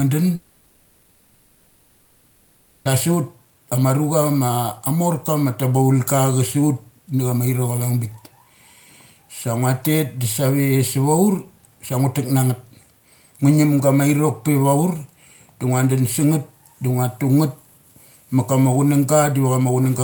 dun da sot ama rucha ma amorka ma tabaul ka cha su ut na chama airok avung bik. Sa ngua tet da save suva ur sa ngu tek nangaeth. Ngu ngim gama irok pevaur dangua dun sangngeth da ngua tungeth ma kama kunangga da diva cham chunanga